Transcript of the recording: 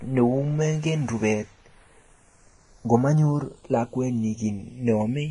nemoungen rubet ngomanyor lakwenyi kiy neomei